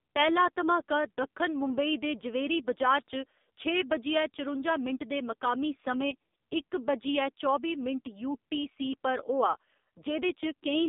पैह्‌‌ला धमाका दक्खन मुंबई दे जवेरी बजार च छे बज्जियै चरुंजा मिंट दे मकामी समें इक बज्जियै चौबी मिंट यूटीसी पर होआ जेह्‌‌‌दे च केईं